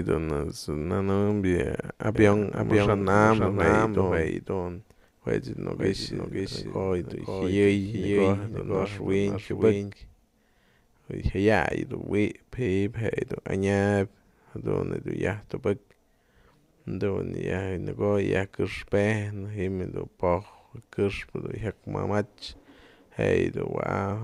dun ëjt's nënëm avion amaxa'an am, jue yë dun, jue ech dun nu'uk i'ixä në ko'o dun jyayëy në ko'o jedun naxwin tyubëk jaya'ay du wi'ipë jë yë dun anyäp jadun dun yajtubëk dun nëko'o ko'o yajkëxpejnë ji'im yë po'oj këxpë jiak mamach je yë dun wa'apë